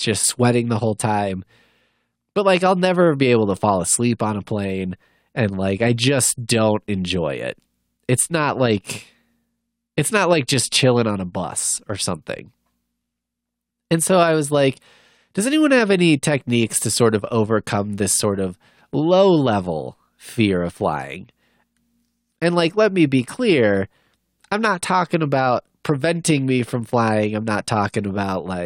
just sweating the whole time. But like I'll never be able to fall asleep on a plane and like I just don't enjoy it. It's not like it's not like just chilling on a bus or something. And so I was like, does anyone have any techniques to sort of overcome this sort of low level fear of flying? And like let me be clear, I'm not talking about preventing me from flying. I'm not talking about